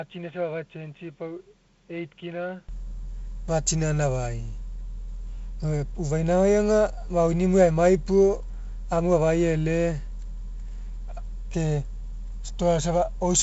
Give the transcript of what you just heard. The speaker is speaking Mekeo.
ma'atsinina safa afa e'changei pau eight kina ma'atsinina gaina afai gome ufainagai aga mauni mue aemai puo amu afai e'ele